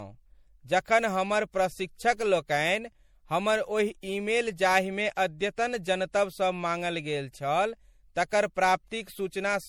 गेलहुँ जखन हमर प्रशिक्षक लोकनि हमर ओहि ईमेल जाहिमे अद्यतन जनतब सब माङ्गल गेल छल तकर प्राप्तिक सूचना